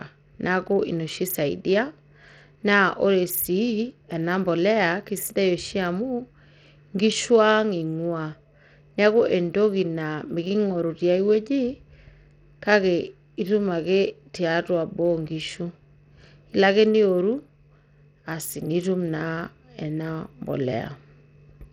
.Neeku ina oshi eisaidia naa ore sii ena mpolea naa nkishu ang eingua neeku entoki naa mikingoru tiai weji, kake itum ake tiatua boo onkishu. Ilo ake noworu nitum ena mpolea.